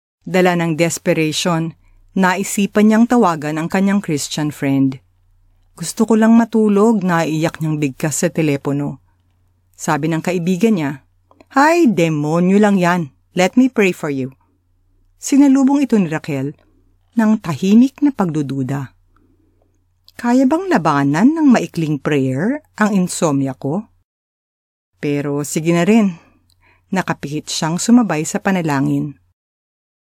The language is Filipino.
Dala ng desperation, naisipan niyang tawagan ang kanyang Christian friend – gusto ko lang matulog, naiyak niyang bigkas sa telepono. Sabi ng kaibigan niya, Hi, demonyo lang yan. Let me pray for you. Sinalubong ito ni Raquel ng tahimik na pagdududa. Kaya bang labanan ng maikling prayer ang insomnia ko? Pero sige na rin. Nakapikit siyang sumabay sa panalangin.